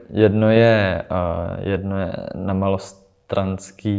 jedno je, uh, jedno je na Malostranský